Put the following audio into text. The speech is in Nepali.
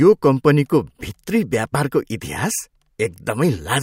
यो कम्पनीको भित्री व्यापारको इतिहास एकदमै